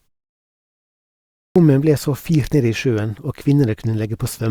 Kummen ble så firt ned i sjøen, og kvinnene kunne legge på svøm.